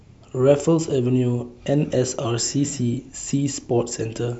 Raffles Avenue N S R C C Sea Sports Centre